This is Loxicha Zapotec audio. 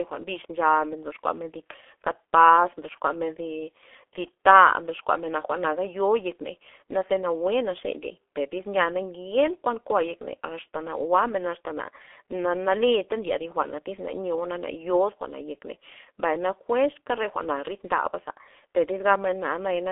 jwa'n bix jwa'n kuanmen thi kad pas kuanmen zi- zi ta' ndoxkuamen jwa'na yo yek ney naze nawue naxe ndiey per tyz nya ngenka kua yekney asta na jwa'men asta na- na leta ndye thi jwa'na tyz nayod jwa'na yekney mbay fuerzka re jwa'na ridndaza tyx gabmen na nayana